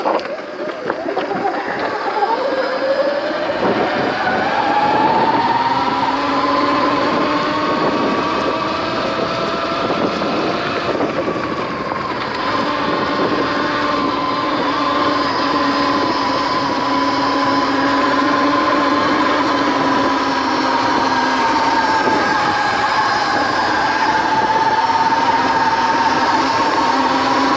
ハハハハ